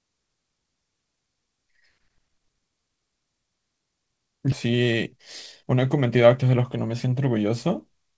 sí, bueno, he cometido actos de los que no me siento orgulloso.